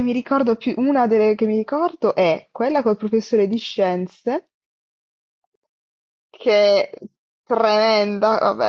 mi ricordo più, una delle che mi ricordo è quella col professore di scienze che è tremenda, vabbè,